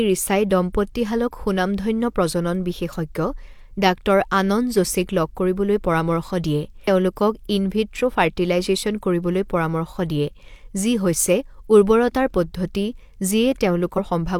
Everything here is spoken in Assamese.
ৰিচাই দম্পতীহালক সুনামধন্য প্ৰজনন বিশেষজ্ঞ ডাঃ আনন্দ যোশীক লগ কৰিবলৈ পৰামৰ্শ দিয়ে, যিয়ে তেওঁলোকক ইন ভিট্ৰ' ফৰ্টিলাইজেচন কৰিবলৈ পৰামৰ্শ দিয়ে, যি হৈছে উৰ্বৰতাৰ পদ্ধতি যিয়ে তেওঁলোকৰ সম্ভাৱনাৰ